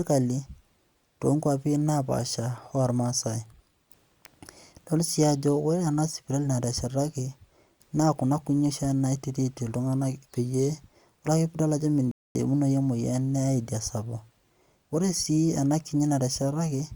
serikali toonkwapi naapaasha ormaasai. Idol sii ajo ore ena sipitali nateshetaki naa kuni kunyinyi oshiake nai treat iltung'anak peyie ore ake piidol ajo midimunoyu emoyian neyai idia sapuk. Ore sii ena kinyi nateshetaki